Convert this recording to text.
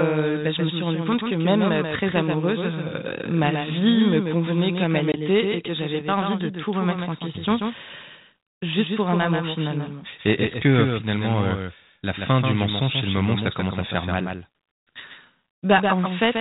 euh, bah, je me suis rendu compte que même euh, très amoureuse, euh, ma vie me convenait comme elle était et que j'avais pas envie de tout remettre en question juste pour un amour finalement. Et est-ce que finalement la fin du mensonge c'est le moment où ça commence à faire mal Bah en fait